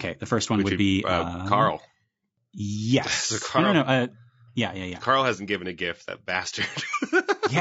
okay. The first one would, be uh, uh, Karl. Yes. so Karl, no, no, no uh, yeah, yeah, yeah. Karl hasn't given a gift. That bastard.